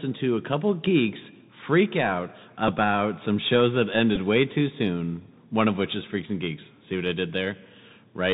to a couple geeks freak out about some shows that ended way too soon, one of which is Freaks and Geeks. See what I did there? Right,